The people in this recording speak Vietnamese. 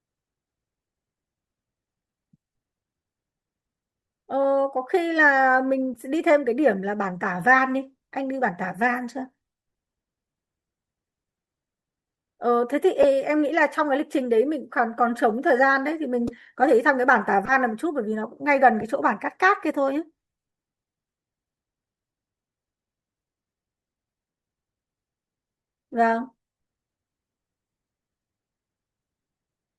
Ờ, có khi là mình sẽ đi thêm cái điểm là bản Tả Van đi. Anh đi bản Tả Van chưa? Ờ, thế thì ê, em nghĩ là trong cái lịch trình đấy mình còn còn trống thời gian đấy thì mình có thể đi thăm cái bản Tả Văn là một chút bởi vì nó cũng ngay gần cái chỗ bản Cát Cát kia thôi ấy. Vâng,